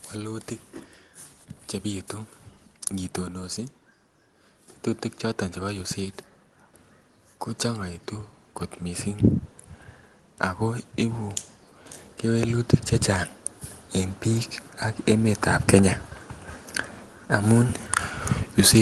Wolutik Che bitu angitonosi boisiet noton nebo USAID ko changaitu ako ibu kewelutik Che Chang en bik ak en emetab Kenya amun USAID